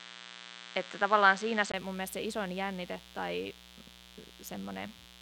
Että tavallaan siinä se mun mielestä se isoin jännite tai semmoinen...